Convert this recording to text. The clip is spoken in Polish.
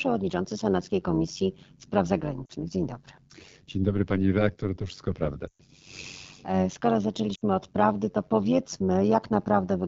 przewodniczący Senackiej Komisji Spraw Zagranicznych. Dzień dobry. Dzień dobry pani redaktor, to wszystko prawda. E, skoro zaczęliśmy od prawdy, to powiedzmy, jak naprawdę